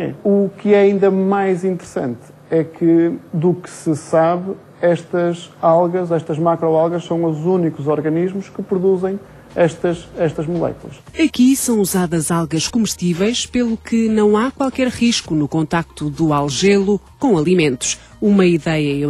E. O que é ainda mais interessante é que, do que se sabe, estas algas, estas macroalgas, são os únicos organismos que produzem estas, estas moléculas. Aqui são usadas algas comestíveis, pelo que não há qualquer risco no contacto do algelo com alimentos. Uma ideia